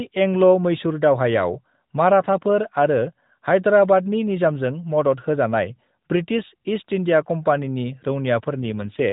एंग्ल'-मैसूर दावहायाव, माराठाफोर आरो हायद्राराबादनि निजामजों मदद होजानाय ब्रिटिश ईस्ट इंडिया कम्पानीनि रौनियाफोरनि मोनसे